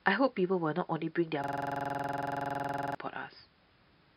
I hope people will not only bring their support us